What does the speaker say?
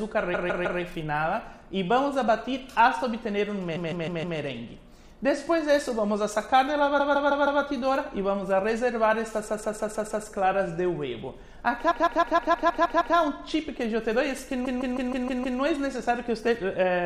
azúcar refinada y vamos a batir hasta obtener un merengue. Después de eso vamos a sacar de la batidora y vamos a reservar estas claras de huevo. Acá un tip que yo te doy es que no es necesario que usted, eh,